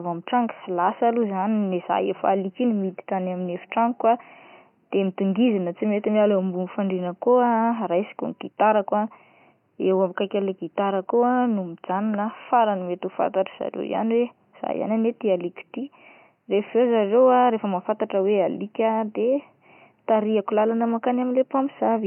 zava-mitranga, lasa aloha zany zah efa alika iny miditra any amin'ny efi-tranoko ah, de midongizina tsy mety miala eo ambony fandriana koa aho ah, raisiko ny gitarako ah, eo akaikin'ilay gitarako eo aho no mijanona ah farany mety ho fantatry zareo ihany hoe izaho ihany anie ity alika ity, refa avy eo zareo ah, rehefa mahafantatra hoe alika ah de tarihako lalana makany amin'le mpamosavy